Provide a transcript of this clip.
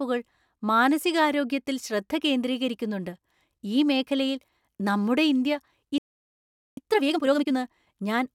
മാനസികാരോഗ്യത്തിൽ ശ്രദ്ധ കേന്ദ്രീകരിക്കുന്നുണ്ട് ! ഈ മേഖലയിൽ നമ്മുടെ ഇന്ത്യ ഇത്ര വേഗം പുരോഗമിക്കുന്ന് ഞാൻ